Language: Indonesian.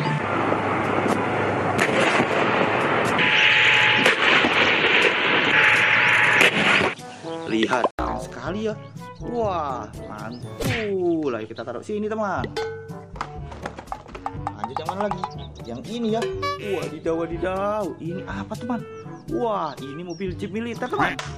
Lihat, keren sekali ya. Wah, mantul. Ayo kita taruh sini, teman. Lanjut yang mana lagi? Yang ini ya. Wah, didaw, didaw. Ini apa, teman? Wah, ini mobil jeep militer, teman.